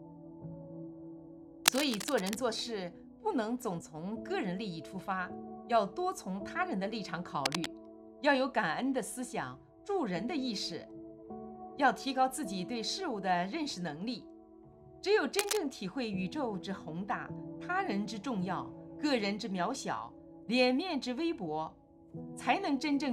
所以做人做事不能总从个人利益出发，要多从他人的立场考虑，要有感恩的思想，助人的意识。要提高自己对事物的认识能力，只有真正体会宇宙之宏大、他人之重要、个人之渺小、脸面之微薄，才能真正